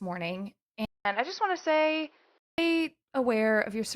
morning. And I just want to say stay aware of your